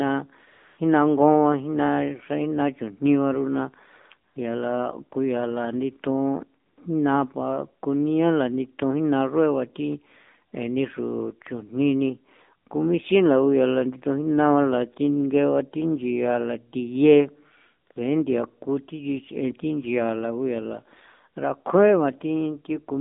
jinangoa jina xra inaa chujni ba rona yala ku yala nditon nakua kunia la nditho jina ruena ba thi jee ni xro chujni ni ku menxinla u yaa ni latojinaa ba lathinge ba thi nchiala thjiyee ngee nthia ku thi nchinch'ee thia nchiala nguyala rakjue ba thi thi ku